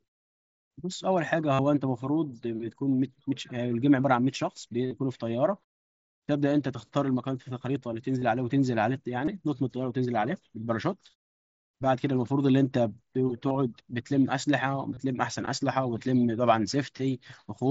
بص اول حاجه هو انت المفروض بتكون مت... مت... الجمع عباره عن 100 شخص بيكونوا في طياره تبدا انت تختار المكان في الخريطه اللي تنزل عليه وتنزل عليه يعني تنط من الطياره وتنزل عليه بالباراشوت بعد كده المفروض ان انت بتقعد بتلم اسلحه وبتلم احسن اسلحه وبتلم طبعا سيفتي